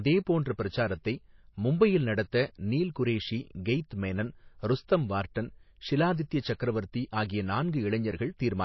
அதேபோன்ற பிரசாரத்தை மும்பையில் நடத்த Neil Qureshi Keith Menon Rustom Warden Shiladitya Chakravarti ஆகிய நான்கு இளைஞர்கள்